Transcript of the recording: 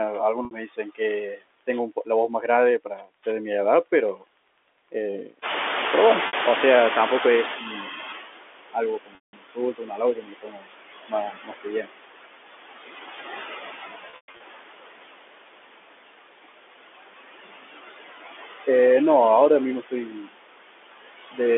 algunos me dicen que tengo un po- la voz más grave para ser de mi edad, pero, eh, pero bueno, o sea, tampoco es un, algo como insulto, un halago, yo me lo tomo más, más que bien. Eh, no, ahora mismo estoy de,